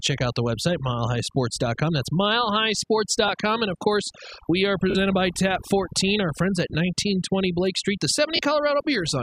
check out the website, milehighsports.com. That's milehighsports.com. And of course, we are presented by Tap 14, our friends at 1920 Blake Street, the 70 Colorado beers on